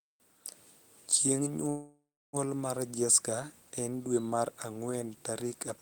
chieng nyuol mar jesca en dwe mar angwen tarik